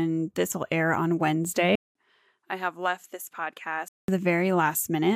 this will air on Wednesday. I have left this podcast to the very last minute